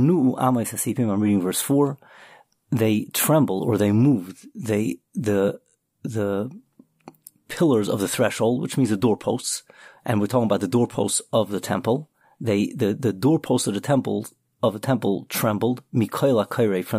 I'm reading verse 4, they trembled or they moved, they, the, the pillars of the threshold, which means the doorposts, and we're talking about the doorposts of the temple, they, the, the doorposts of the temple, of the temple trembled, Mikaela Kaire, from